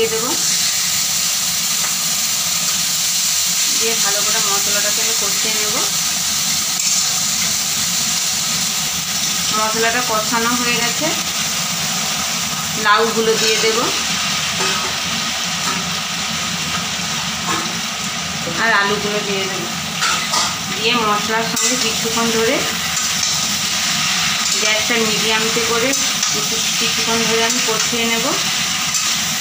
দেবো দিয়ে ভালো করে মশলাটাকে আমি কষিয়ে নেব মশলাটা কষানো হয়ে গেছে লাউগুলো দিয়ে দেব আর আলুগুলো দিয়ে দেব দিয়ে মশলার সঙ্গে কিছুক্ষণ ধরে গ্যাসটা মিডিয়ামতে করে একটু কিছুক্ষণ ধরে আমি কষিয়ে নেব